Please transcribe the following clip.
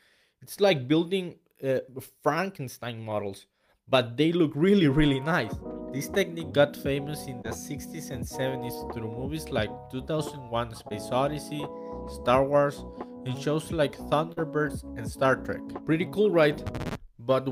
It's like building uh, Frankenstein models, but they look really, really nice. This technique got famous in the 60s and 70s through movies like 2001 Space Odyssey, Star Wars, and shows like Thunderbirds and Star Trek. Pretty cool, right? But